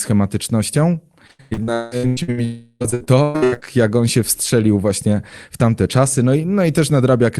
schematycznością, jednak musimy mieć uwadze to, jak, jak on się wstrzelił właśnie w tamte czasy, no i, no i też nadrabia